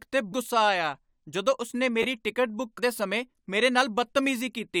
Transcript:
'ਤੇ ਗੁੱਸਾ ਆਇਆ ਜਦੋਂ ਉਸਨੇ ਮੇਰੀ ਟਿਕਟ ਬੁੱਕ ਕਰਦੇ ਸਮੇਂ ਮੇਰੇ ਨਾਲ ਬਦਤਮੀਜ਼ੀ ਕੀਤੀ।